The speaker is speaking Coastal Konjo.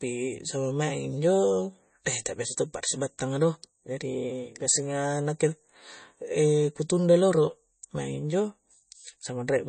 tapi samang maengi' injo' beh' ta'biasa to' pa'risi battanga' do, jadi gassinga' nakke' e' ku tunda'i loro' maeng njo', samang re'